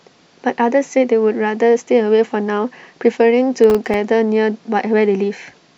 but others said they would rather stay away for now preferring to gather near where they live